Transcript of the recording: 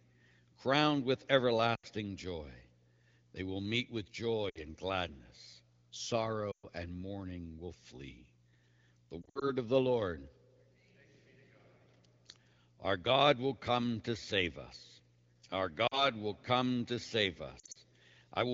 crowned with everlasting joy. They will meet with joy and gladness. Sorrow and mourning will flee. The word of the Lord. Our God will come to save us. Our God will come to save us. I will